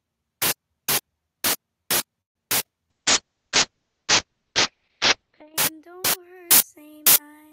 Pain don't hurt the same. I know